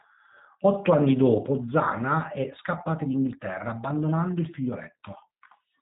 Otto anni dopo, Zana è scappata in Inghilterra, abbandonando il figlioletto.